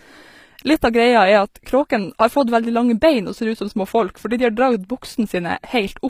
Litt av greia er at kråkene har fått veldig lange bein og ser ut som små folk fordi de har dratt buksene sine heilt